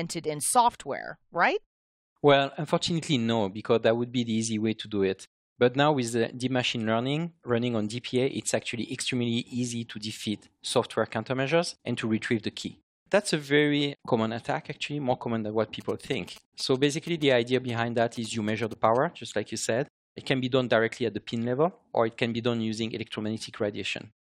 in software, right? Well, unfortunately, no, because that would be the easy way to do it. But now with the deep machine learning running on DPA, it's actually extremely easy to defeat software countermeasures and to retrieve the key. That's a very common attack, actually, more common than what people think. So basically, the idea behind that is you measure the power, just like you said. It can be done directly at the pin level, or it can be done using electromagnetic radiation.